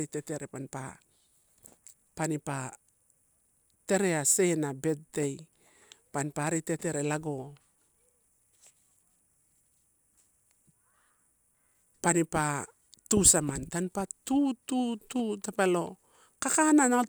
tetere panipa, panipa terea sena birthday, panipa ari tetere lago paripa tusamani, tampa tu, tu, tu tape lo, kakanai nalo